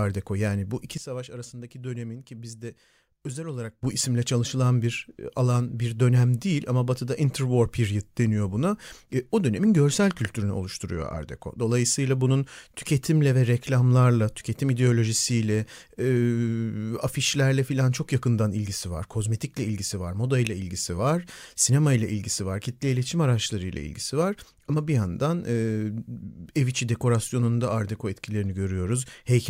Ardeko. Yani bu iki savaş arasındaki dönemin ki bizde özel olarak bu isimle çalışılan bir e, alan bir dönem değil ama batıda interwar period deniyor buna. E, o dönemin görsel kültürünü oluşturuyor Art Deco. Dolayısıyla bunun tüketimle ve reklamlarla, tüketim ideolojisiyle, e, afişlerle filan çok yakından ilgisi var. Kozmetikle ilgisi var, moda ile ilgisi var, sinema ile ilgisi var, kitle iletişim araçları ile ilgisi var. Ama bir yandan e, ev içi dekorasyonunda Ardeko etkilerini görüyoruz.